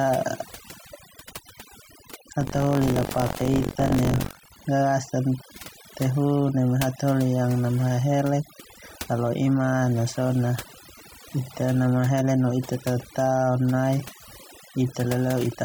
hataholi a gagaaan tehu neme hataholi namhehehelek. Iman ia ita namhehele neu ita tataon nai itta, leleo ita